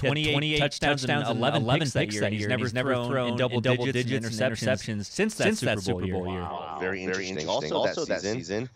He had 28 touchdowns and 11 picks that year, and he's never thrown in double digits and interceptions since that Super Bowl year. Wow, very interesting. Also, that season,